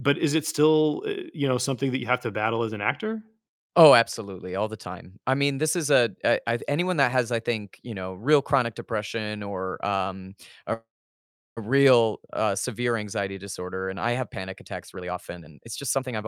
But is it still, uh, you know, something that you have to battle as an actor? Oh, absolutely, all the time. I mean, this is a, a, a, anyone that has, I think, you know, real chronic depression or um, a real uh, severe anxiety disorder, and I have panic attacks really often, and it's just something I've